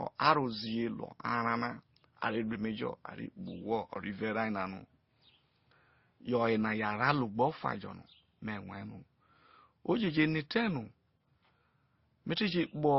arozihe ruo̠ araona areru emejo̠ a re kpe ohwo ovive ne na no yo oyenayo̠ ara o ologbo gbe o̠fa jo̠ no̠ me̠rue̠ oji je no etee no me teje